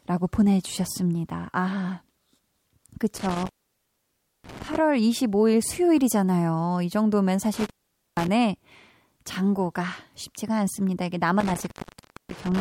라고 보내주셨습니다. 아. 그쵸. 8월 25일 수요일이잖아요. 이 정도면 사실 안에 잔고가 쉽지가 않습니다. 이게 남아나지가 경희님